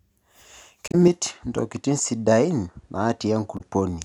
Kemit ntokitin sidaain naatii enkulupuoni.